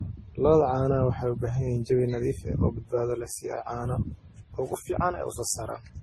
Lo'da caanaha waxay u baahan yihiin jawi nadiif ah oo badbaado leh si ay caanaha ugu fiican u soo saaraan.